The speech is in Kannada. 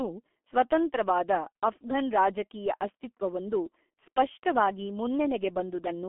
ಸ್ವತಂತ್ರವಾದ ಅಫ್ಘನ್ ರಾಜಕೀಯ ಅಸ್ತಿತ್ವವೊಂದು ಸ್ಪಷ್ಟವಾಗಿ ಮುನ್ನೆಲೆಗೆ ಬಂದುದನ್ನು